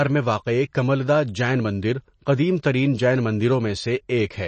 میں واقع کملدہ جین مندر، قدیم ترین جین مندروں میں سے ایک ہے۔